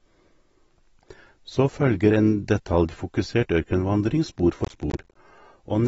Så følger en detaljfokusert ørkenvandring spor for spor, og